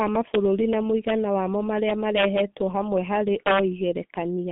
wa mabũrũri na mũigana wamo marĩa marehetwo hamwe harĩ o igerekania.